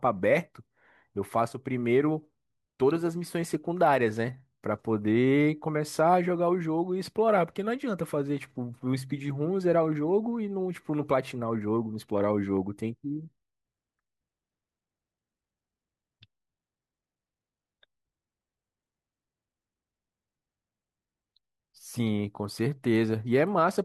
aberto, eu faço primeiro todas as missões secundárias, né? Pra poder começar a jogar o jogo e explorar. Porque não adianta fazer, tipo, um speedrun, zerar o jogo e não, tipo, não platinar o jogo, não explorar o jogo. Tem que. Sim, com certeza. E é massa